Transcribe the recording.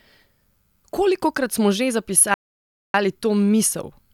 Kolikokrat smo že zapisali to misel!